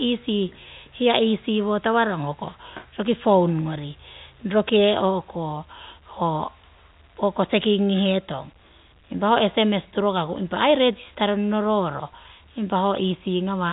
easy hiya easy wo tawarong hoko roki phone ngori roke o'ko sekingihetong, impa ho sms turongaku impa resistering ngororo ho easy ngawah